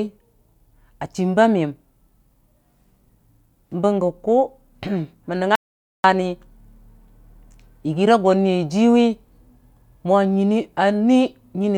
a chim bə miyəm bəge ko mən nəngng rʊwani yi gira a gon nii ya jiiyʊwi a nyi nyini